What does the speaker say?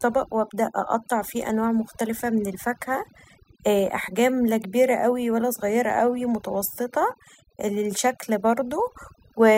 طبق و أبدا اقطع فيه انواع مختلفه من الفاكهه احجام لا كبيره اوي ولا صغيره اوي متوسطه للشكل برضو